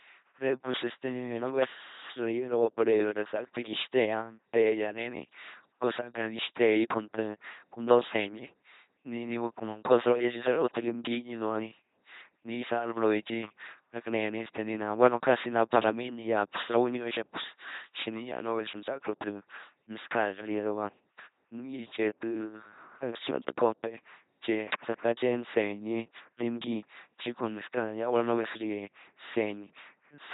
Re pues este nú vez ryegyas rabá pureb rack zack th gyx téh’a téh’gyas ninii. Cos sack na gix-tee gy cun doo zëny, nii ni cos rogyas gyzald ba th lim’gy lony, nii gyzald ba logy tchi ghackneny ni na´bueno, casi nani par rá miny gy ah pues ra buny-nywx, shiniá ps nú vez runzack raba th mezcal rýe raba nii ché-ché raba th cop’e, zack’ ga che zëny’gy, lim gy, chi cún mezcal’gy gulá nú vez rye zëny,